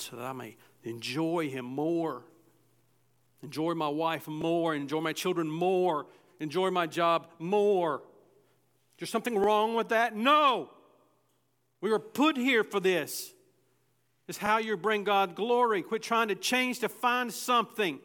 so that I may enjoy him more enjoy my wife more, enjoy my children more, enjoy my job more. Is there something wrong with that? No. We were put here for this. It's how you bring God glory. Quit trying to change to find something.